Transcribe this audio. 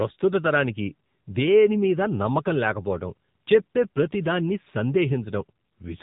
ప్రస్తుత తరానికి దేనిమీదా నమ్మకం లేకపోవడం, చెప్పే ప్రతిదాన్ని సందేహించటం